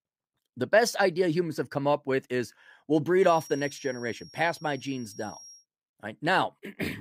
The best idea humans have come up with is we'll breed off the next generation, pass my genes down. Right now,